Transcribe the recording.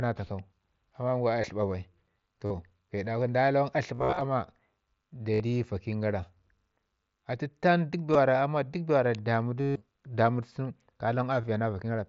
anatakau. Aman ya a aliɓa bai bee dawu da lawan atiɓa ama da ri vakin gara. Tətan duk bee war ama a damu du dumu du tum a viya na vakin gora